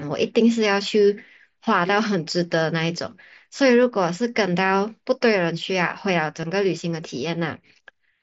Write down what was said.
我一定是要去花到很值得那一种，所以如果是跟到不对的人去啊，毁了整个旅行的体验呐、